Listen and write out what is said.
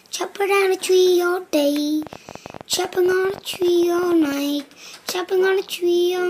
Chopping down a tree all day. Chopping on a tree all night. Chopping on a tree all